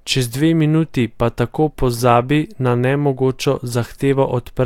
Čez dve minuti pa tako pozabi na nemogočo zahtevo od